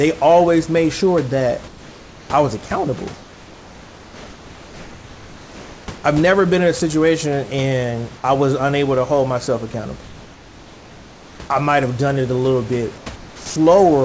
they always made sure that I was accountable. I've never been in a situation and I was unable to hold myself accountable. I might have done it a little bit slower